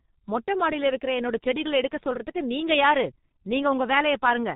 மொட்ட மாடியில் இருக்கிற என்னோட செடிகள எடுக்க சொல்றதுக்கு நீங்க யாரு? நீங்க உங்க வேலையப் பாருங்க